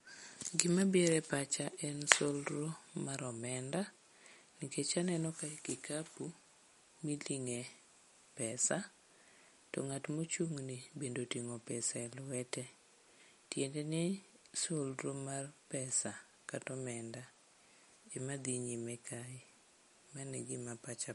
Gima biro epacha en solro mar omenda, nikech aneno kae kikapu miting'e pesa to ng'at mochung'ni bende otin g'o püesa elwete. Tiende ni solro mar pesa kata omenda emadhi nyime kae. Mano e gima pacha